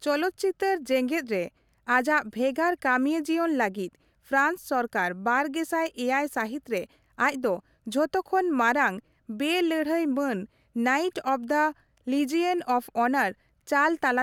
ᱪᱚᱞᱚᱛ ᱪᱤᱛᱟᱹᱨ ᱡᱮᱸᱜᱮᱛ ᱨᱮ ᱟᱡᱟᱜ ᱵᱷᱮᱜᱟᱨ ᱠᱟᱹᱢᱤᱭᱟᱹ ᱡᱤᱭᱚᱱ ᱞᱟᱹᱜᱤᱫ ᱯᱨᱟᱱᱥ ᱥᱚᱨᱠᱟᱨ ᱵᱟᱨᱜᱮᱥᱟᱭ ᱮᱭᱟᱭ ᱥᱟᱹᱦᱤᱛ ᱨᱮ ᱟᱡᱽᱫᱚ ᱡᱚᱛᱚ ᱠᱷᱚᱱ ᱢᱟᱨᱟᱝ ᱵᱮᱼᱞᱟᱹᱲᱦᱟᱹᱭ ᱢᱟᱹᱱ 'Knight of the Legion of Honour' ᱪᱟᱞ